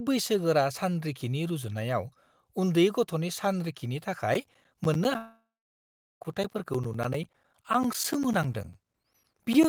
बैसोगोरा सानरिखिनि रुजुनायाव उन्दै गथ'नि सानरिखिनि थाखाय मोन्नो आखुथायफोरखौ नुनानै आं सोमोनांदों। बियो